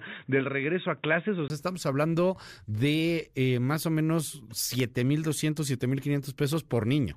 del regreso a clases. O sea, estamos hablando de eh, más o menos 7.200, 7.500 pesos por niño.